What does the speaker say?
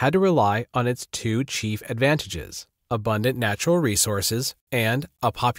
had to rely on its two chief advantages abundant natural resources, and a